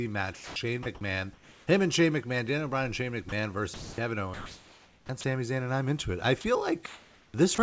team match with Shane McMahon. Him and Shane McMahon, Daniel Bryan and Shane McMahon versus Kevin Owens and Sami Zayn, and I'm into it. I feel like this